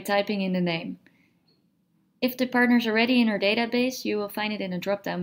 typing in the name. If the partner is already in our database, you will find it in the drop-down